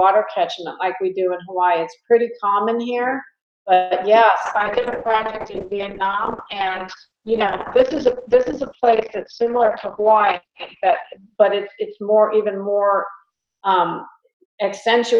water catchment like we do in Hawaii. It's pretty common here. But yes, I did a project in Vietnam and you know this is a this is a place that's similar to Hawaii that but it's it's more even more um,